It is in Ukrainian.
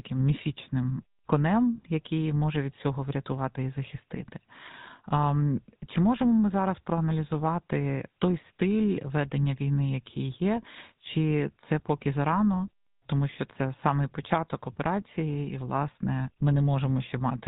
таким міфічним конем, який може від цього врятувати і захистити. Чи можемо ми зараз проаналізувати той стиль ведення війни, який є, чи це поки зарано? Тому що це самий початок операції, і, власне, ми не можемо ще мати